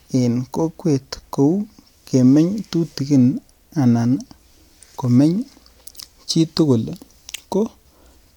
in kokwet kou kemeny tutigin anan komeny chitugul ko